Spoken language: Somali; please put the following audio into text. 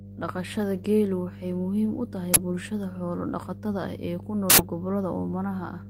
Dhaqashada geelu waxay muhiim u tahay bulshada xoolo-dhaqatada ah ee ku nool gobollada oomanaha ah.